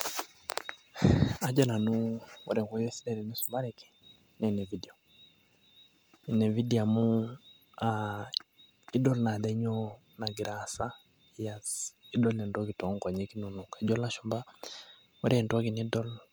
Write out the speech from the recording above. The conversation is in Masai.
qjo nanu ore enkoitoi sidai teneisumareki ene video amu, idol ajo kainyoo nagira aasa. idol entoki too nkonyek inonok. ejo lashumpa ore entoki nidol